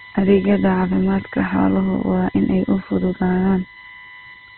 Adeegyada caafimaadka xooluhu waa in ay u fududaadaan